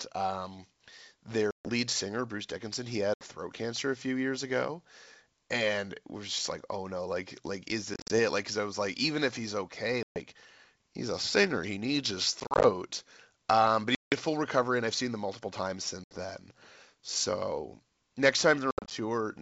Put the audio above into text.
Um their lead singer Bruce Dickinson he had throat cancer a few years ago and was just like oh no like like is this it like cuz I was like even if he's okay like He's a singer. He needs his throat. Um, but he a full recovery, and I've seen them multiple times since then. So next time they're on tour,